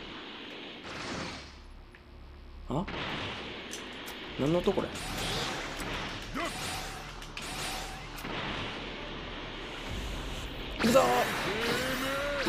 あ何の音これいくぞ